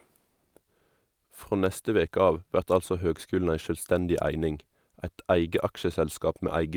Frå neste veke av vert altså høgskulen ei sjølvstendig eit eige aksjeselskap med eige